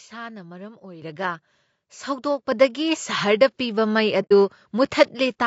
ꯃꯩꯁꯥꯅ ꯃꯔꯝ ꯑꯣꯏꯔꯒ ꯁꯧꯗꯣꯛꯄꯗꯒꯤ ꯁꯍꯔꯗ ꯄꯤꯕ ꯃꯩ ꯑꯗꯨ ꯃꯨꯊꯠꯂꯦ